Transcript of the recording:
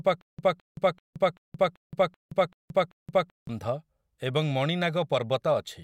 ବନ୍ଧ ଏବଂ ମଣିନାଗ ପର୍ବତ ଅଛି ।